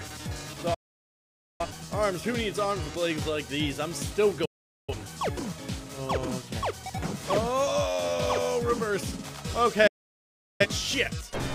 The Arms. Who needs arms with legs like these? I'm still going Okay. Oh, reverse. Okay shit!